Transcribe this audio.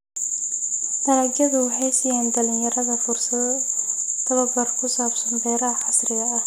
Dalagyadu waxay siiyaan dhalinyarada fursado tababar ku saabsan beeraha casriga ah.